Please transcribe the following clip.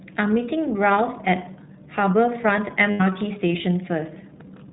I'm meeting Ralph at Harbour Front M R T Station first